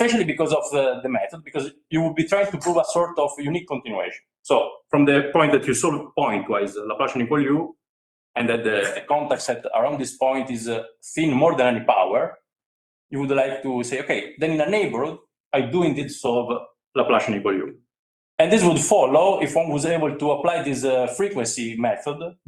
because of the, the method, because you would be trying to prove a sort of unique continuation. So from the point that you solve pointwise Laplacian equal u, and that the contact set around this point is uh, thin more than any power, you would like to say, okay, then in a neighborhood, I do indeed solve Laplacian equilibrium. And this would follow if one was able to apply this uh, frequency method